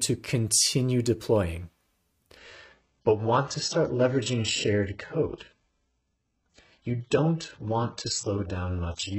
to continue deploying, but want to start leveraging shared code. You don't want to slow down much. You